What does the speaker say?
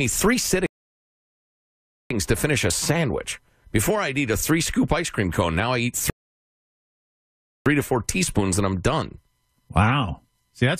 me three sittings to finish a sandwich. Before I'd eat a three scoop ice cream cone. Now I eat three to four teaspoons and I'm done. Wow. See, that's